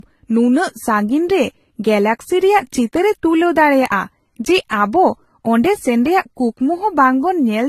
ᱱᱩᱱᱟᱹᱜ ᱥᱟᱺᱜᱤᱧ ᱨᱮ ᱜᱮᱞᱟᱠᱥᱤ ᱨᱮᱭᱟᱜ ᱪᱤᱛᱟᱨᱮ ᱛᱩᱞᱟᱹᱣ ᱫᱟᱲᱮᱭᱟᱜᱼᱟ ᱡᱮ ᱟᱵᱚ ᱚᱸᱰᱮ ᱥᱮᱱ ᱨᱮᱭᱟᱜ ᱠᱩᱠᱢᱩ ᱦᱚᱸ ᱵᱟᱝ ᱵᱚᱱ ᱧᱮᱞ